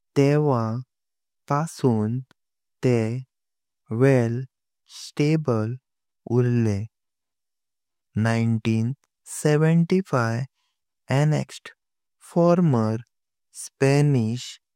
तेंव्हा पासून ते वाइल्ड्स स्थबले उरलें। एकोणवीसशे पंचाहत्तर पूर्वीची स्पॅनिश